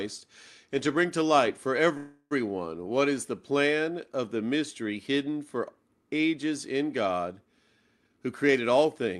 and to bring to light for everyone what is the plan of the mystery hidden for ages in God, who created all